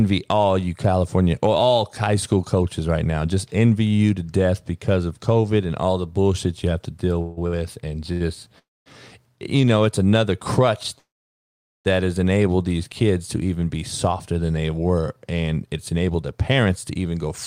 envy all you California or all high school coaches right now. Just envy you to death because of COVID and all the bullshit you have to deal with. And just, you know, it's another crutch that has enabled these kids to even be softer than they were. And it's enabled the parents to even go